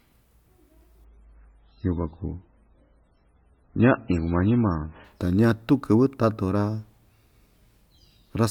yukuan kuu ñaꞌñi kumañi maa ta ñatu kɨvɨ tatu ra